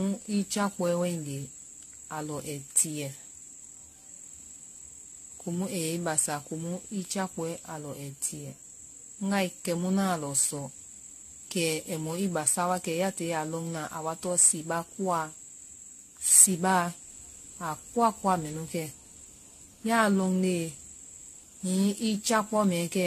i jakpɔɛ waegee a lɔ ai tiyɛ komu ayɛi basa komu i jakpɔɛ a lɔi i tiyɛ. ŋgaee kɛmu ŋnaa lɔ sɔ kɛ ai mɔ i basa wakɛ ya tilee a lɔnna, a wa tɔn sibaa kuwa sibaa, a kuwa kuwa mɛnu kɛ. yaa lɔndee hihi i jakpɔ mɛa kɛ.